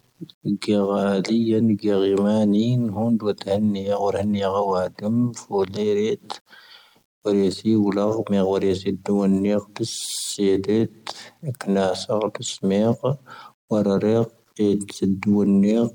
ⴳⴻ-ⴳ-ⴰ-ⴷⵉ-ⴻⵏ ⴳⴻ-ⴳ-ⴻ-ⵎ-ⴰⵏ-ⵉⵏ ⵀⵓⵏⴷ-ⵡ-ⵜ-ⴰⵏ-ⵉ-ⴰ-ⴳ-o-ⵔ-ⵀⴰⵏ-ⵉ-ⴰ-ⴳ-ⴰ-ⴷ-ⵎ ⴼ-o-ⴷ-ⵏⴻ-ⵔⴻⵜ,. ⴼ-o-ⵔⴻ-ⵙⵉ-ⵓ-ⵍⴰ-ⴳ-ⵎ-ⴻ-ⴳ-o-ⵔⴻ-ⵙⵉ-ⴷ-ⵡ-ⵏ-ⵢ-ⴰ-ⴽⵙ,.